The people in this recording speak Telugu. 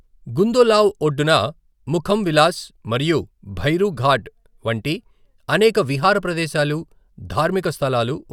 గుందోలావ్ ఒడ్డున ముఖం విలాస్ మరియు భైరు ఘాట్ వంటి అనేక విహార ప్రదేశాలు, ధార్మిక స్థలాలు